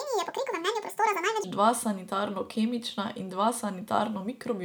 je po Krekovem mnenju prostora za največ dva sanitarno kemična in dva sanitarno